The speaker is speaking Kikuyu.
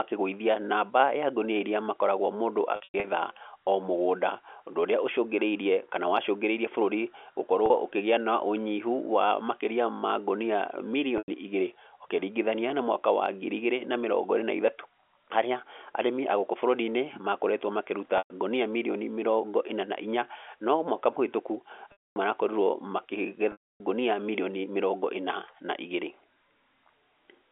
makĩgũithia namba ya ngũnia irĩa makoragwo mũndũ akĩgetha o mũgũnda. Ũndũ ũrĩa ũcũngĩrĩirie, kana wacũngĩrĩirie bũrũri, ũkorwo ũkĩgĩa na ũnyihu wa makĩria ma ngũnia mirioni igĩrĩ, ũkĩringithania na mwaka wa ngiri igĩrĩ na mĩrongo ĩĩrĩ wa ithatũ, harĩa arĩmi a gũkũ bũrũri-inĩ, makoretwo makĩruta ngũnia mirioni mĩrongo ĩna na inya. No mwaka mũhĩtũku, marakorirwo makĩgetha ngũnia mirioni mĩrongo ĩna na igĩrĩ,